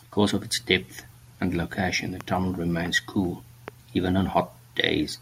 Because of its depth and location, the tunnel remains cool even on hot days.